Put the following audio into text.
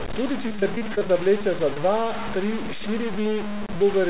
Tudi če se bitka zavleče za dva, tri, štiri dni, bo v